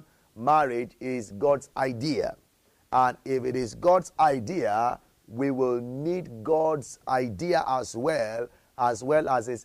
marriage is God's idea. And if it is God's idea, we will need God's idea as well, as well as his